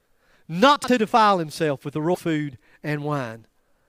not to defile himself with the royal food and wine.